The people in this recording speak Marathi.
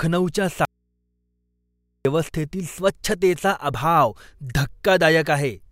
लखनौच्या व्यवस्थेतील स्वच्छतेचा अभाव धक्कादायक आहे.